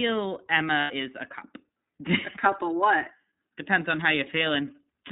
feel Emma is a cup. a cup of what? Depends on how you're feeling.